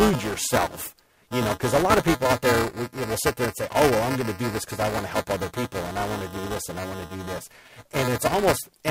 yourself you know because a lot of people out there will, you know, will sit there and say oh well i'm going to do this because i want to help other people and i want to do this and i want to do this and it's almost